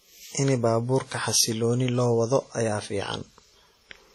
Ini baburka hasiloni lowado aya ficn.